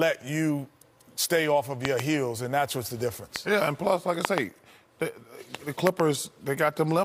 let you stay off of your heels, and that's what's the difference. Yeah, and plus, like I say, the, the Clippers, they got them